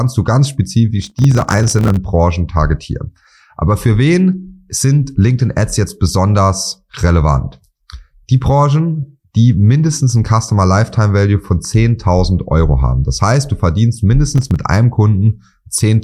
kannst du ganz spezifisch diese einzelnen Branchen targetieren. Aber für wen sind LinkedIn Ads jetzt besonders relevant? Die Branchen, die mindestens ein Customer Lifetime Value von 10.000 Euro haben. Das heißt, du verdienst mindestens mit einem Kunden